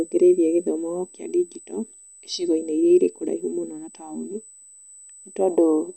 yũkĩrĩirie gĩthomo kĩa ndinjito, icigo-inĩ iria irĩ kũraihu mũno na taũni, nĩtondũ